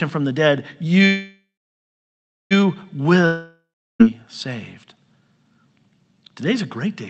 him from the dead, you will be saved. Today's a great day